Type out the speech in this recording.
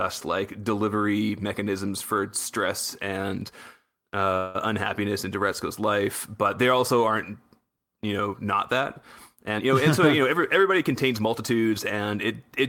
just like delivery mechanisms for stress and uh, unhappiness in Retsuko's life, but they also aren't, you know, not that. And you know, and so you know, every, everybody contains multitudes, and it it